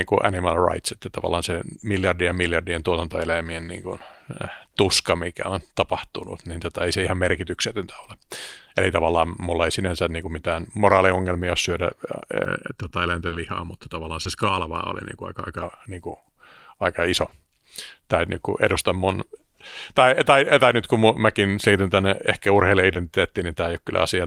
niin kuin animal rights, että tavallaan se miljardien miljardien tuotantoeläimien niin kuin, tuska, mikä on tapahtunut, niin tota, ei se ihan merkityksetöntä ole. Eli tavallaan mulla ei sinänsä niin kuin mitään moraaliongelmia syödä ää, tota eläinten lihaa, mutta tavallaan se skaala vaan oli niin kuin aika, aika niin kuin aika iso. Tai niin kuin edustan mun tai, tai, tai nyt kun mäkin siirryn tänne ehkä urheilijaidentiteettiin, niin tämä ei ole kyllä asia,